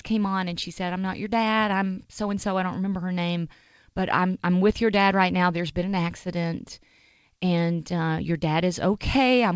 came on and she said, I'm not your dad. I'm so and so. I don't remember her name, but I'm, I'm with your dad right now. There's been an accident and uh, your dad is okay. I'm